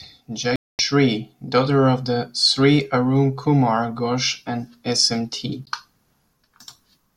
Jayashree, daughter of Sri Aroon Kumar Ghosh and Smt.